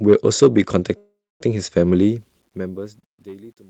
will also be contacting his family members daily to monitor their